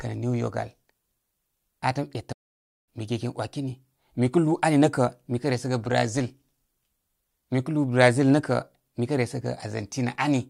nə new york al. Atəm etəm migegen wakini. Mikə lúú ani nə kə, mikə re resəgə brazil. Mikə lúú brazil nə kə, mi kə re resəgə argentina ani.